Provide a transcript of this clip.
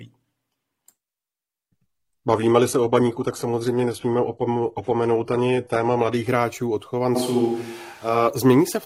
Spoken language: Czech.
Bavíme-li se o baníku, tak samozřejmě nesmíme opom- opomenout ani téma mladých hráčů, odchovanců. Změní se v